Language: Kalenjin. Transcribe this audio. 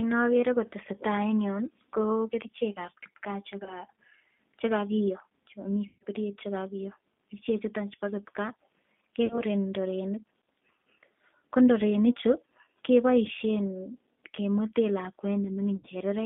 ne okere kotesetai en yon nii koo kerichek ab kipkaa chekaa chekakiyo chemii soburyet chekakiyo. Kerichek chuton chubo kipgaa kekuren ndorenik, ko ndorenik chuu keboishen kemweten lakwet nemingin chereret